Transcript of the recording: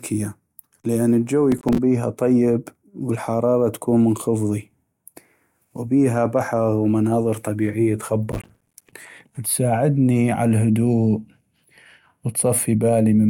تركيا ، لأن الجو يكون بيها طيب والحرارة تكون منخفضي ، وبيها بحغ ومناظر طبيعيي تخبل ، تساعدني عالهدوء وتصفي بالي من